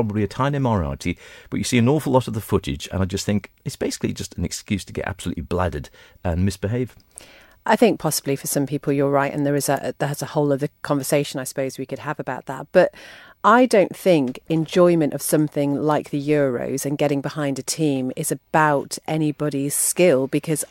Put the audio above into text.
probably a tiny minority, but you see an awful lot of the footage, and I just think it's basically just an excuse to get absolutely bladdered and misbehave. I think possibly for some people you're right, and there is a there's a whole other conversation I suppose we could have about that. But I don't think enjoyment of something like the Euros and getting behind a team is about anybody's skill because